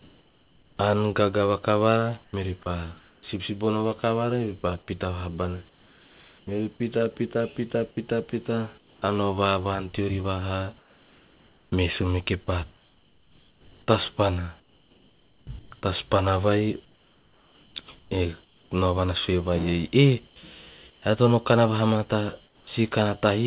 aan gaga vakavara, meori pa sibsibono vakavara meopi pa, meori pita vahabana pita pita pita pita nao vaan teori vaha. Me sumeke tasupana, tasupana vai e naorana sue vai ei "e eara toro no kana vahama ta si kana tahi